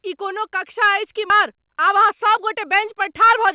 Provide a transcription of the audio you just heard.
ई कोनो कक्षा अछि कि बजार? आब अहाँ सभगोटे बेंच पर ठाढ़ भऽ